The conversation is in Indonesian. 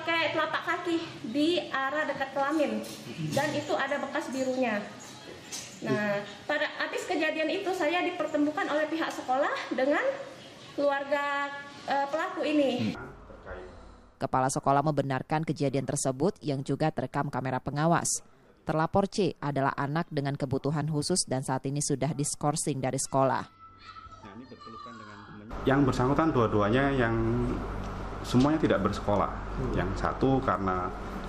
pakai telapak kaki di arah dekat kelamin dan itu ada bekas birunya. Nah, pada habis kejadian itu saya dipertemukan oleh pihak sekolah dengan keluarga uh, pelaku ini. Kepala sekolah membenarkan kejadian tersebut yang juga terekam kamera pengawas. Terlapor C adalah anak dengan kebutuhan khusus dan saat ini sudah diskorsing dari sekolah. Nah, yang bersangkutan dua-duanya yang semuanya tidak bersekolah. Hmm. Yang satu karena